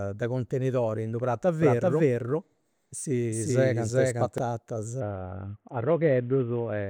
contenidori in d'u' prat'e ferru, si segant is patatas arrogheddus e